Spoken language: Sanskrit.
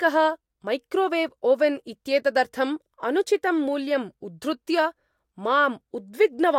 मैक्रोवेव् ओवन् इत्येतदर्थम् अनुचितं मूल्यं उद्धृत्य मां उद्विग्नवान्।